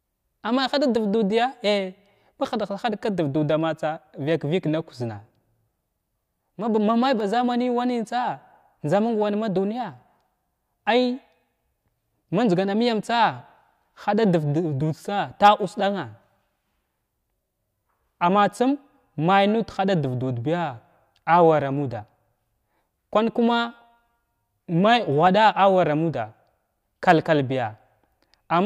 Amay haɗa div dudbiya ma haɗva haɗg kdir duda ma tsa vəyak vəg na kuzzən mabi ma may ba zamanəy wanəntsa njza məng wan madunayya ay ma njzga məyam tsa haɗa dir du dudən tsa ta usɗana amma tsum may nud haɗadiv duud biya awara muda kwan kuma may ghwaɗa a wara muda kal kal biya